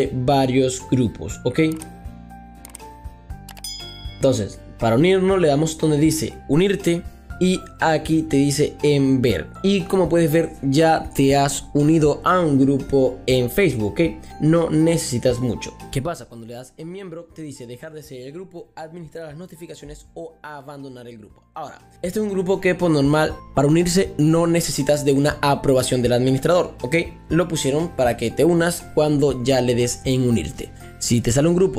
varios grupos, ¿ok? Entonces, para unirnos le damos donde dice unirte y aquí te dice en ver y como puedes ver ya te has unido a un grupo en Facebook no necesitas mucho ¿qué pasa? cuando le das en miembro te dice dejar de seguir el grupo administrar las notificaciones o abandonar el grupo ahora este es un grupo que por normal para unirse no necesitas de una aprobación del administrador ok lo pusieron para que te unas cuando ya le des en unirte si te sale un grupo